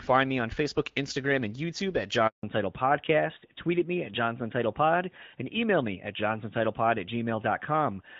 find me on Facebook, Instagram, and YouTube at Johnson Title Podcast. Tweet at me at Johnson Title Pod and email me at johnsonTitlePod at gmail.com.